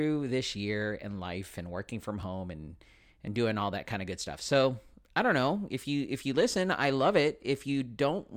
through this year and life and working from home and, and doing all that kind of good stuff. So I don't know if you if you listen, I love it. If you don't